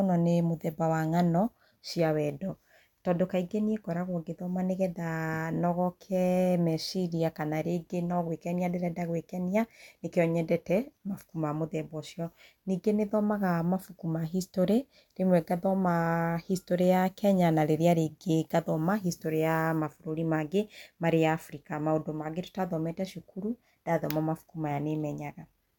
mũno, nĩ mũthemba wa ng'ano cia wendo. Tondũ kaingĩ niĩ ngoragwo ngĩthoma nĩgetha nogoke meciria, kana rĩngĩ nĩ gũĩkenia, nĩkĩo nyendete mabuku ma muthemba ũcio. Ningĩ nĩ thomaga mabuku ma history, rĩmwe ngathoma history ya Kenya, na rĩrĩa rĩngĩ ngathoma history ya mabũrũri mangĩ marĩ Africa, maũndũ mangĩ tũtathomete cukuru, ndathoma mabuku maya nĩ menyaga.